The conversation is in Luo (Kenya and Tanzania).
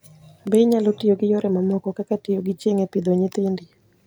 Be inyalo tiyo gi yore mamoko kaka tiyo gi chieng' e pidho nyithindi?